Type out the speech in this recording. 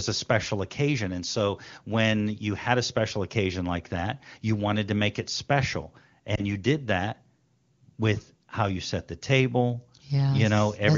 a special occasion. And so when you had a special occasion like that, you wanted to make it special. And you did that with how you set the table, Yes, you know